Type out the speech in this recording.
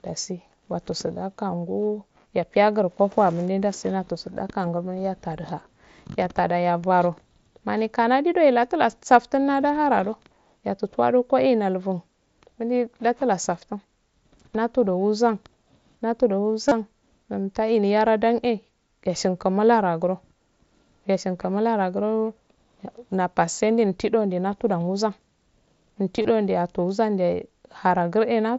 Dasi wato sada kangu yaiyaguru kopo angun en nasi nato sudakangun ga mul yatadha yatada yabaro mani kanadi doye natu nasaftin nadaharado yatutuwado ko enauum wande natuwaftin natdo wuzan natodo wuzan ntaini yaradan eshingi mula ragon eshingi molara guro napasen din tidode natuda wuzan indnde ato wuzande haran gure